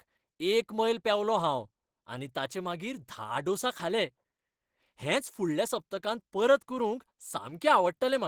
एक मैल पेंवलों हांव आनी ताचे मागीर धा डोसा खाले. हेंच फुडल्या सप्तकांत परत करूंक सामकें आवडटलें म्हाका.